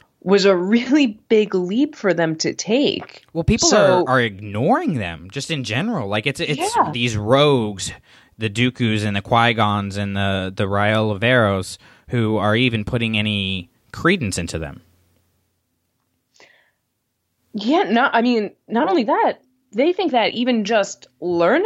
was a really big leap for them to take. Well, people so, are, are ignoring them just in general. Like it's it's yeah. these rogues the Dookus and the Qui Gons and the the Rael Averross who are even putting any credence into them. Yeah, no, I mean, not only that, they think that even just learning